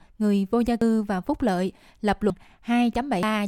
người vô gia cư và phúc lợi, lập luận 2.7 la